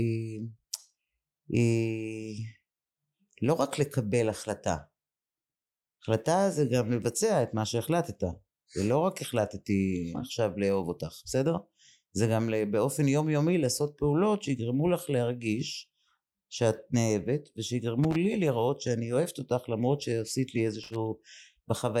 היא, היא לא רק לקבל החלטה, החלטה זה גם לבצע את מה שהחלטת, זה לא רק החלטתי עכשיו לאהוב אותך, בסדר? זה גם באופן יומיומי לעשות פעולות שיגרמו לך להרגיש שאת נאהבת ושיגרמו לי לראות שאני אוהבת אותך למרות שעשית לי איזשהו בחוויה